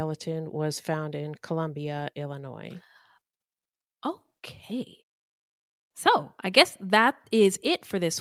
skeleton was found in Columbia, Illinois. Okay. So I guess that is it for this